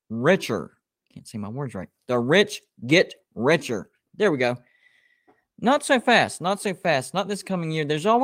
richer. Can't say my words right. The rich get richer. There we go. Not so fast. Not so fast. Not this coming year. There's always